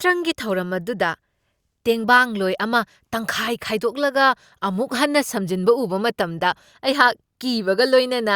ꯃꯤꯇ꯭ꯔꯪꯒꯤ ꯊꯧꯔꯝ ꯑꯗꯨꯗ ꯇꯦꯡꯕꯥꯡꯂꯣꯏ ꯑꯃ ꯇꯪꯈꯥꯏ ꯈꯥꯏꯗꯣꯛꯂꯒ ꯑꯃꯨꯛ ꯍꯟꯅ ꯁꯝꯖꯤꯟꯕ ꯎꯕ ꯃꯇꯝꯗ ꯑꯩꯍꯥꯛ ꯀꯤꯕꯒ ꯂꯣꯏꯅꯅ